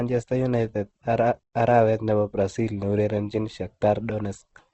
manchester united arawet nepo brazil ne urerenjin shakhtar Donetsk �47